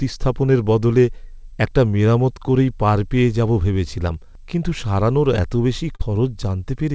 প্রতিস্থাপনের বদলে একটা মেরামত করেই পার পেয়ে যাবো ভেবেছিলাম, কিন্তু সারানোর এত বেশি খরচ জানতে পেরে